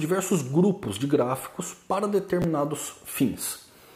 diversos grupos de gráficos para determinados fins.